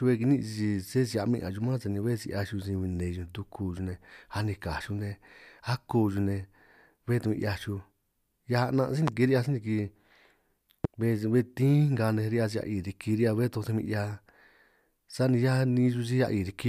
xuhue kiniin' si sé si a'min' nga xuj mánj, sani bé si 'hiaj xuj si huin nne xuj tuku xuj nej anikaj xuj nej ako xuj nej, bé ta huin 'hiaj xuj 'hiaj a'nan' sí niki ri'hiaj sí niki, bé tín nnga nej ri'hia si a'i riki ri'hia bé toj ta huin 'hia, sani hiaj niin' xuj si a'i riki